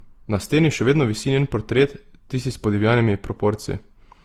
Na steni še vedno visi njen portret, tisti s podivjanimi proporci.